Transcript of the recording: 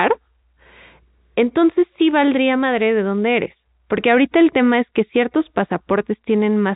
entonces sí valdría madre de dónde eres. Porque ahorita el tema es que ciertos pasaportes tienen más